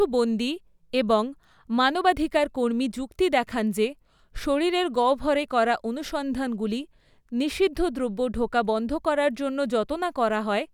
বন্দী এবং মানবাধিকার কর্মী যুক্তি দেখান যে, শরীরের গহ্বরে করা অনুসন্ধানগুলি নিষিদ্ধ দ্রব্য ঢোকা বন্ধ করার জন্য যত না করা হয়,